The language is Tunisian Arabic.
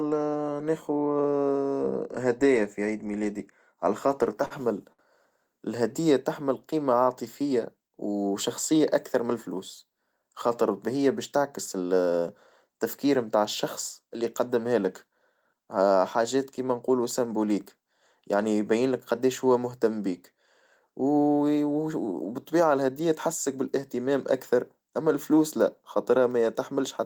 ناخو هدايا في عيد ميلادي على خاطر تحمل الهدية تحمل قيمة عاطفية وشخصية أكثر من الفلوس، خاطر هي باش تعكس التفكير نتاع الشخص اللي يقدمها لك حاجات كيما نقولو سيمبوليك يعني يبينلك قديش هو مهتم بيك، وبالطبيعة الهدية تحسسك بالاهتمام أكثر أما الفلوس لا خاطرها ما تحملش حتى